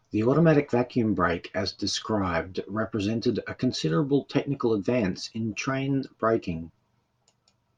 The automatic vacuum brake as described represented a considerable technical advance in train braking.